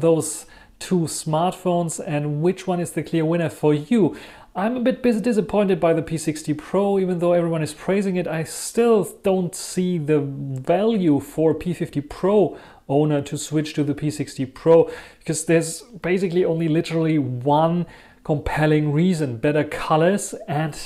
those two smartphones and which one is the clear winner for you? I'm a bit disappointed by the P60 Pro, even though everyone is praising it, I still don't see the value for P50 Pro owner to switch to the P60 Pro, because there's basically only literally one compelling reason, better colors and